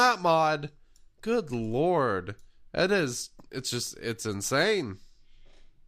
that mod. Good lord. It is it's just it's insane.